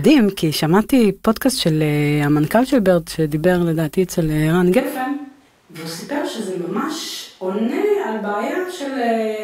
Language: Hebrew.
מדהים, כי שמעתי פודקאסט של אה, המנכ"ל של ברד, שדיבר לדעתי אצל אה, רן גפן, והוא סיפר שזה ממש עונה על בעיה של... אה,